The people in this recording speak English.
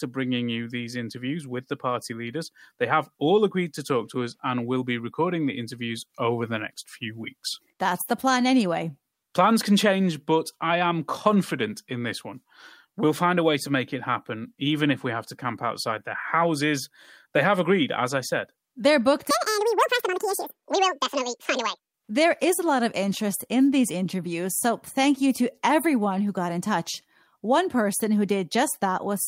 to bringing you these interviews with the party leaders. They have all agreed to talk to us and will be recording the interviews over the next few weeks. That's the plan, anyway. Plans can change, but I am confident in this one. We'll find a way to make it happen, even if we have to camp outside their houses. They have agreed, as I said, they're booked in, and we will press them on the key issues. We will definitely find a way. There is a lot of interest in these interviews, so thank you to everyone who got in touch. One person who did just that was